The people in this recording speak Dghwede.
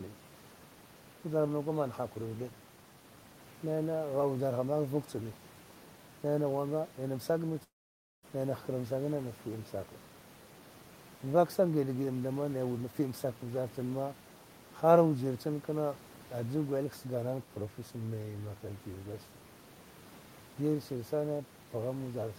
vjarnuka man hakuri wude naina gha’a vjarha mak vuk chane naina ghawana naina mask miche naina hkaramsak naina fi amsake mvakk sana gi’a ɗa gi amnda ma nai wud na fi amsak njar chan ma har mvijir chan na aju gwil kasga nana ka profisa me makrantam invaste nin si sana pgham vjar